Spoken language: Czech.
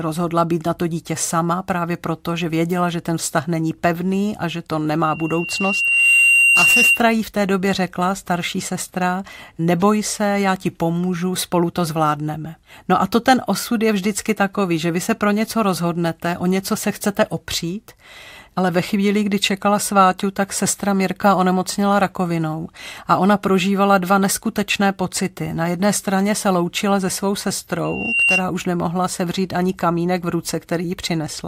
rozhodla být na to dítě sama právě proto, že věděla, že ten vztah není pevný a že to nemá budoucnost. A sestra jí v té době řekla, starší sestra, neboj se, já ti pomůžu, spolu to zvládneme. No a to ten osud je vždycky takový, že vy se pro něco rozhodnete, o něco se chcete opřít, ale ve chvíli, kdy čekala sváťu, tak sestra Mirka onemocněla rakovinou a ona prožívala dva neskutečné pocity. Na jedné straně se loučila se svou sestrou, která už nemohla sevřít ani kamínek v ruce, který ji přinesla.